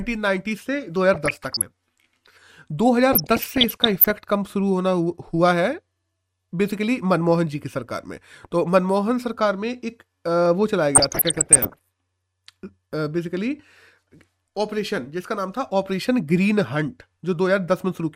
nineteen से दो तक में 2010 से इसका इफेक्ट कम शुरू होना हुआ है बेसिकली मनमोहन जी की सरकार में तो मनमोहन सरकार में एक आ, वो चलाया गया था क्या कहते हैं बेसिकली uh, ऑपरेशन जिसका नाम था ऑपरेशन ग्रीन हंट जो 2010 में शुरू